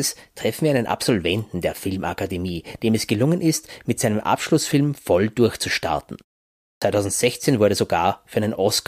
treffen wir einen Absolventen der Filmakademie, dem es gelungen ist, mit seinem Abschlussfilm voll durchzustarten. 2016 wurde sogar für einen Oscar